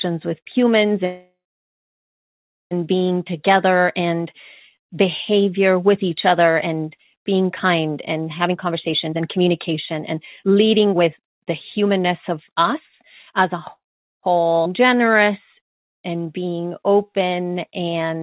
with humans and being together and behavior with each other and being kind and having conversations and communication and leading with the humanness of us as a whole, generous and being open and